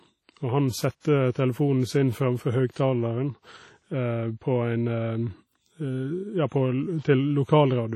Og han satte telefonen sin framfor høgtaleren, på en, ja, på l til lokalradioen,